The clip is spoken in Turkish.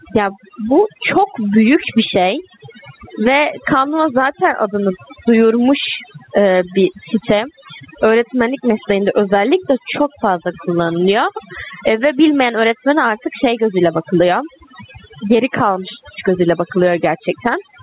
Ya bu çok büyük bir şey ve Canva zaten adını duyurmuş e, bir site. Öğretmenlik mesleğinde özellikle çok fazla kullanılıyor E, ve bilmeyen öğretmene artık şey gözüyle bakılıyor. Geri kalmış gözüyle bakılıyor gerçekten.